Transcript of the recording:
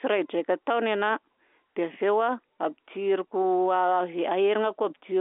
tsiraidraika tao nenahy dia avy eo ampidiriko, aherignako ampidiriko